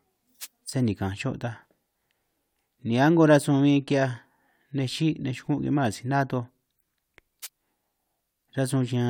sé nikanj xo' ta ni a'ngo rasun huin ki'hiaj nej xi' nej chuku'un', kiman asi na toj rasun ñaan